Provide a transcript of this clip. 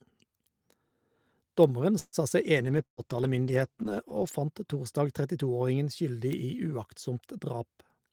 Dommeren sa seg enig med påtalemyndighetene, og fant torsdag 32-åringen skyldig i uaktsomt drap.